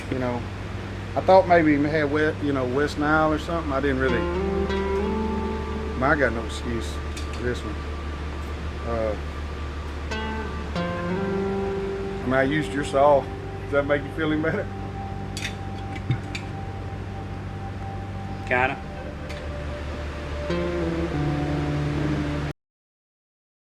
you know, I thought maybe he had wet, you know West Nile or something. I didn't really. I got no excuse for this one. Uh, I mean, I used your saw. Does that make you feel any better? Kinda. stupid.